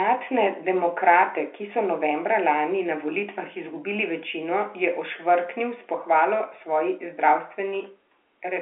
Senatne demokrate, ki so novembra lani na volitvah izgubili večino, je ošvrknil s pohvalo svoji zdravstveni